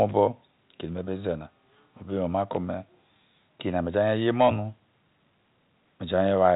obo eki no me be ze na obi woma ke ome eki no me ja ye emo no me ja ye wo aye